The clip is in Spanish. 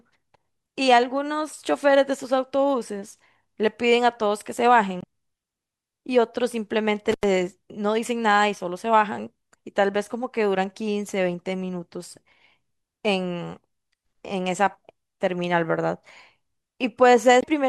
Y algunos choferes de estos autobuses le piden a todos que se bajen y otros simplemente les no dicen nada y solo se bajan y tal vez como que duran 15, 20 minutos en, en esa terminal, ¿verdad? Y pues es primera